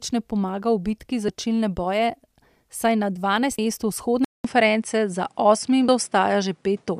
nič ne pomaga v bitki za izločilne boje, saj na dvanajstem mestu vzhodne konference za osmim zaostaja že pet